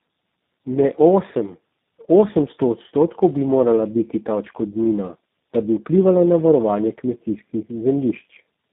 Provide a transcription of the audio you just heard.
Ne osem, osemsto odstotkov bi morala biti ta odškodnina, da bi vplivala na varovanje kmetijskih zemljišč!